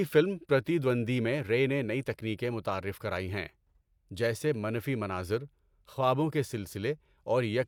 film, Pratidwandi میں، رے نے نئی تکنیکیں متعارف کرائی ہیں جیسے منفی مناظر، خوابوں کے سلسلے اور یک